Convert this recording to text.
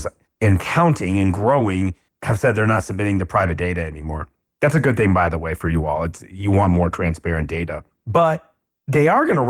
in counting and growing have said they're not submitting the private data anymore. That's a good thing, by the way, for you all. It's, you want more transparent data. But they are going to